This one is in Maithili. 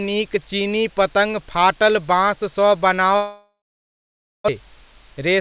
नीक चीनी पतङ्ग फाटल बाँस सँ बनाओल